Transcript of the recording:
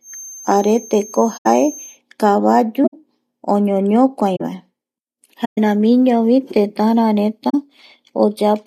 areteko jae kavayu oñoñokuavae jaeramiñovi tetarareta oyapo